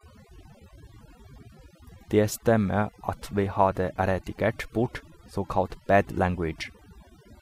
- Det stemmer at vi hadde redigert bort såkalt "bad language".